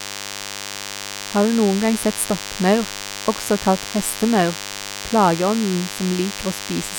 Har du noen gang sett stokkmaur, også kalt hestemaur, plageånden som liker å spise